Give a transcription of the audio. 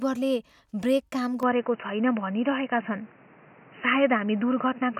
ड्राइभरले ब्रेक काम गरेको छैन भनिरहेका छन्। सायद हामी दुर्घटनाग्रस्त